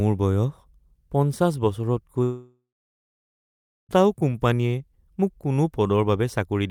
মোৰ বয়স ৫০ বছৰতকৈ এটাও কোম্পানীয়ে মোক কোনো পদৰ বাবে চাকৰি